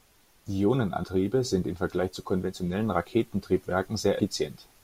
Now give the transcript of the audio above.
Ionenantriebe sind im Vergleich zu konventionellen Raketentriebwerken sehr effizient.